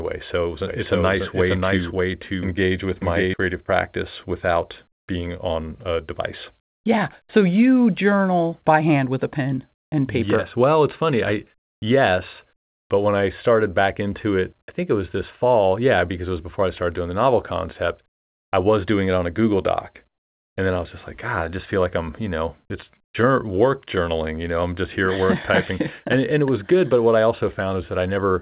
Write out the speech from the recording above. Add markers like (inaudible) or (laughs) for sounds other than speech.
anyway so it was a, it's a nice way to engage with my creative practice without being on a device yeah so you journal by hand with a pen and paper yes well it's funny i yes but when I started back into it, I think it was this fall. Yeah, because it was before I started doing the novel concept. I was doing it on a Google Doc. And then I was just like, God, I just feel like I'm, you know, it's jur- work journaling. You know, I'm just here at work (laughs) typing. And, and it was good. But what I also found is that I never,